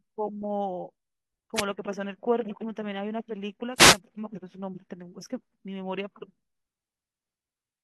como, como lo que pasó en el cuerpo, como también hay una película que tampoco me acuerdo su nombre, también, es que mi memoria... pro-